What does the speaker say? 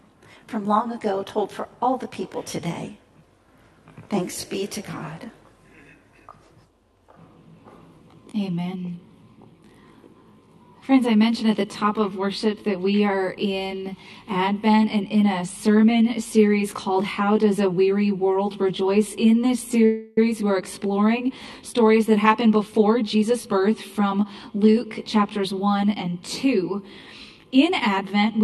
from long ago told for all the people today. Thanks be to God. Amen. Friends, I mentioned at the top of worship that we are in Advent and in a sermon series called How Does a Weary World Rejoice? In this series, we're exploring stories that happened before Jesus' birth from Luke chapters 1 and 2. In Advent,